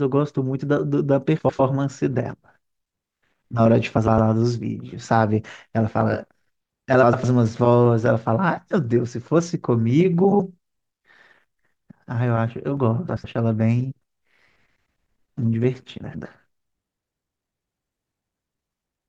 eu gosto muito da, do- da performance dela na hora de fazer lá dos vídeos, sabe? Ela fala, ela faz umas vozes, ela fala, ah, meu Deus, se fosse comigo. Ah, eu acho, eu gosto, acho ela bem divertida.